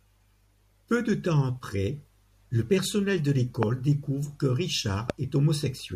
Peu de temps après, le personnel de l'école découvre que Richard est homosexuel.